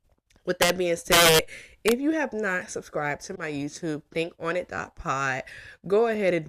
With that being said, if you have not subscribed to my YouTube, thinkonit.pod, go ahead and